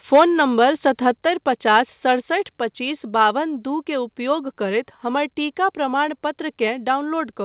phone number सतहत्तरि पचास सड़सठि पच्चीस बाबन दूके उपयोग करैत हमर टीका प्रमाणपत्रकेँ डाउनलोड